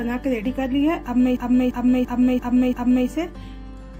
बना के रेडी कर ली है अब मैं इसे